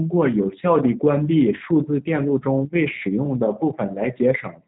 过有效地关闭数字电路中未使用的部分来节省